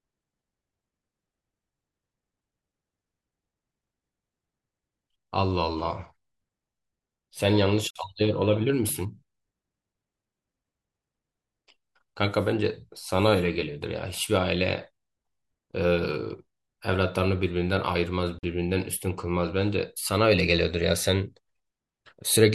Allah Allah. Sen yanlış anlıyor olabilir misin? Kanka bence sana öyle geliyordur ya. Hiçbir aile e, evlatlarını birbirinden ayırmaz, birbirinden üstün kılmaz. Bence sana öyle geliyordur ya. Sen sürekli